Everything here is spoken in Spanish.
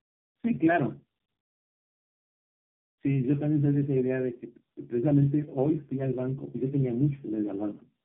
Sí, claro. Sí, yo también soy de esa idea de que precisamente hoy fui al banco, yo tenía mucho que no iba al banco.